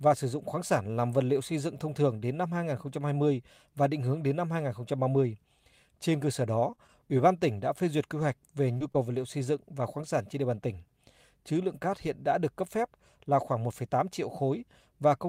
và sử dụng khoáng sản làm vật liệu xây dựng thông thường đến năm 2020 và định hướng đến năm 2030. Trên cơ sở đó, Ủy ban tỉnh đã phê duyệt quy hoạch về nhu cầu vật liệu xây dựng và khoáng sản trên địa bàn tỉnh chứ lượng cát hiện đã được cấp phép là khoảng 1,8 triệu khối và công